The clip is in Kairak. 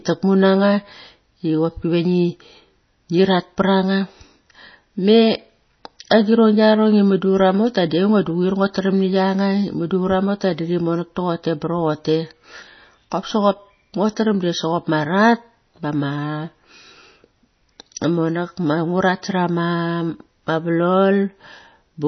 tukmu nanga iva qopki ngi rat paranga. Me agirong giarong i mudu ura mota di aingo di quir nguat tara, na yanga i mudu ura mota di ri monak toqote ba roqote. Kop soqop nguat taram da soqop ma rat bama ngu rat sarama valol ba